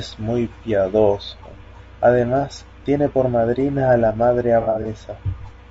es muy piadoso... además tiene por madrina a la Madre Abadesa .